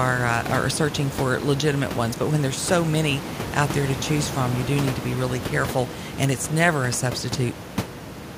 are uh, are searching for legitimate ones. But when there's so many out there to choose from, you do need to be really careful, and it's never a substitute for that